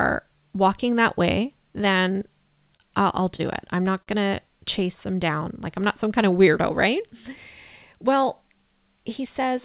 walking that way, then I'll, I'll do it. I'm not going to chase them down. Like I'm not some kind of weirdo, right? Well, he says,